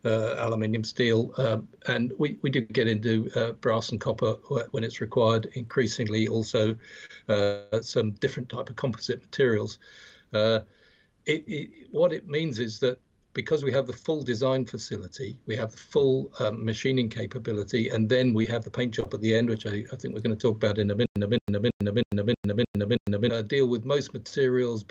uh, aluminium steel um, and we, we do get into uh, brass and copper when it's required increasingly also uh, some different type of composite materials uh, it, it, what it means is that because we have the full design facility, we have the full um, machining capability, and then we have the paint job at the end, which I, I, think we're going to talk about in a minute. uh, deal with most materials, but